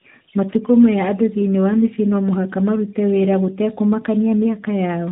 Matukũ maya andũ thĩinĩ wa mĩciĩ no mũhaka marute wĩra gũtekũmakania mĩaka yao